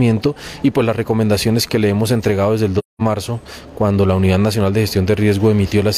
y pues las recomendaciones que le hemos entregado desde el 2 marzo cuando la Unidad Nacional de Gestión de Riesgo emitió la